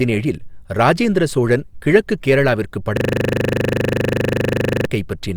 பதினேழில் ராஜேந்திர சோழன் கிழக்குக் கேரளாவிற்கு கைப்பற்றினார்.